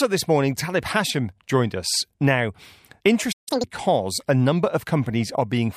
this morning, Talib Hashim joined us. Now, Interesting because a number of companies are being